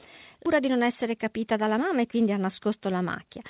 paura di non essere capita dalla mamma e quindi ha nascosto la macchia.